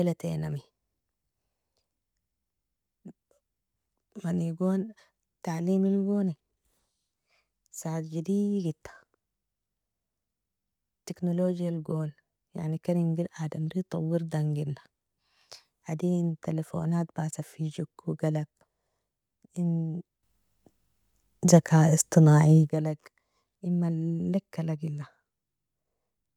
elitinami, manigon talemelgoni sadje digidta, tiknolojialgon yani ken inger adamri tawirdangina, adin talfonat basifejeko galag in zaka istinaai galag inmalikalagela,